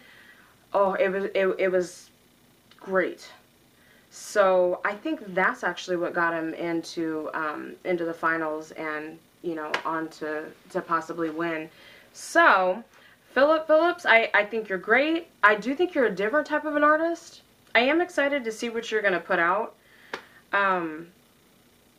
Oh, it was it it was great. So I think that's actually what got him into um, into the finals and you know, on to, to possibly win. So, Phillip Phillips, I, I think you're great. I do think you're a different type of an artist. I am excited to see what you're going to put out. Um,